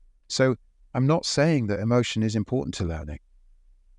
So I'm not saying that emotion is important to learning